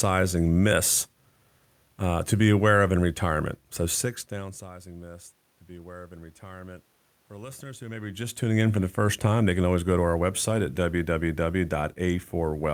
downsizing myths uh, to be aware of in retirement. So six downsizing myths to be aware of in retirement. For listeners who may be just tuning in for the first time, they can always go to our website at www.a4wealth.com.